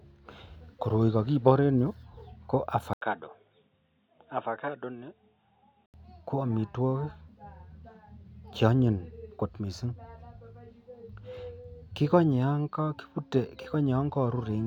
Koroi kakibor en iroyu ko avocado, avocado ini ko amitwagik cheanyin kot mising kikanye yangarur en